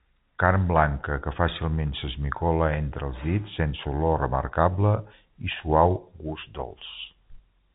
Carn blanca, que fàcilment s'esmicola entre els dits, sense olor remarcable i suau gust dolç.